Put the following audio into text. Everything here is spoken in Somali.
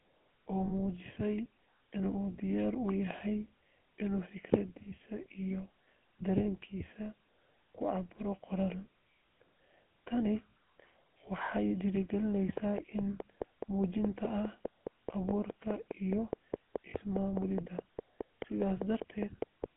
oo muujinaysa in uu diyaar u yahay inuu fikradihiisa iyo dareenkiisa ku cabbiro qoraal. Tani waxay dhiirrigelisaa is-muujinta, hal-abuurka, iyo is-maamulida. Sidaas darteed,